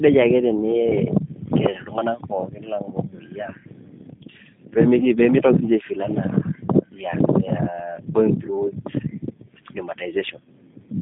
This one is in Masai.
sidai ake tenikiret iltung'anak lang' pee mitoki siniche i feel going through stigmatization